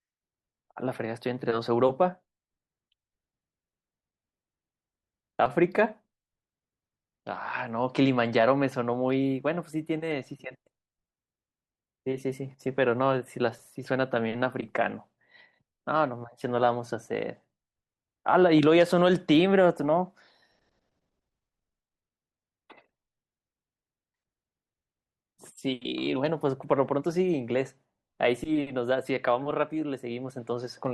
a la fregada estoy entre dos, Europa, África. Ah, no, Kilimanjaro me sonó muy, bueno, pues sí tiene, sí, sí, sí, sí, sí, sí, pero no, sí, las, sí suena también africano. No, no manches, no la vamos a hacer. Ah, y luego ya sonó el timbre, vato, ¿no? Sí, bueno, pues por lo pronto sí, inglés. Ahí sí nos da, si acabamos rápido, le seguimos entonces con